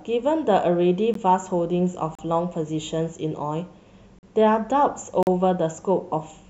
given the already vast holdings of long positions in oil there are doubts over the scope of